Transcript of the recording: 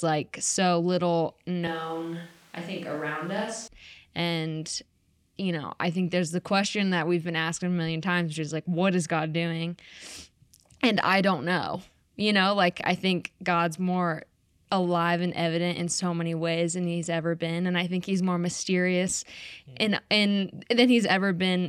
like so little known, I think, around us. And, you know, I think there's the question that we've been asked a million times, which is like, what is God doing? And I don't know. You know, like I think God's more alive and evident in so many ways than he's ever been and i think he's more mysterious and and than he's ever been